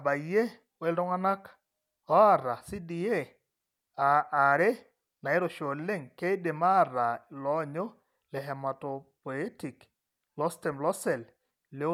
enabayie, ore iltung'anak oata CDA are nairoshi oleng keidim aataa iloonyu lehematopoietic lostem locell